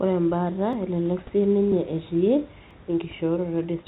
Ore embaata elelek siininye etii enkishoroto